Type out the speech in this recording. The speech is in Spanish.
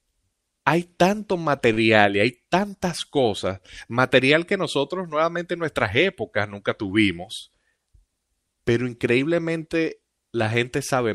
hay tanto material y hay tantas cosas, material que nosotros nuevamente en nuestras épocas nunca tuvimos, pero increíblemente la gente sabe